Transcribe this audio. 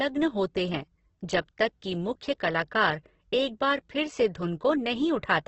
होते हैं जब तक कि मुख्य कलाकार एक बार फिर से धुन को नहीं उठाता